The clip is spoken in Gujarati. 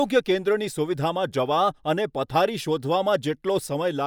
આરોગ્ય કેન્દ્રની સુવિધામાં જવા અને પથારી શોધવામાં જેટલો સમય